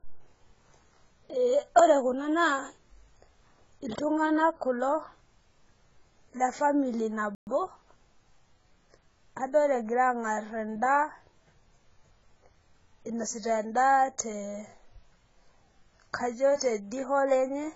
eeh ore kuna naa iltunganak kulo, le family nabo adol egira aang'ar edaa ,inosita edaa te kajo te d hall enye,